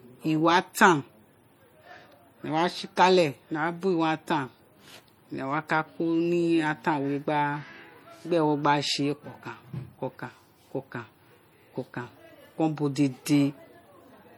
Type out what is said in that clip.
we atan ene wa si kale ene wa gin we ataan ene wa ka ko ni iwe ataan gba gba ewo gba se gbi kami gbo kan kan ubo dede